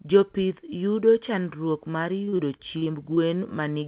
jopith yudo chanduok mar yudo chiemb gwen manigi